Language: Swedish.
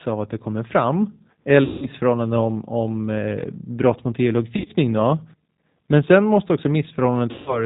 av att det kommer fram eller missförhållande om, om eh, brott mot EU-lagstiftning då men sen måste också missförhållandet